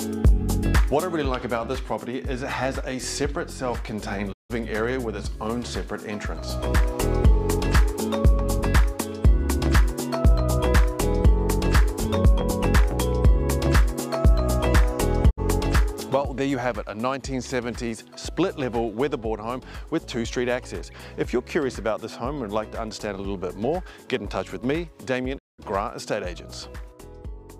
What I really like about this property is it has a separate self-contained living area with its own separate entrance. Well, there you have it, a 1970s split level weatherboard home with two street access. If you're curious about this home and would like to understand a little bit more, get in touch with me, Damion McGrath Estate Agents.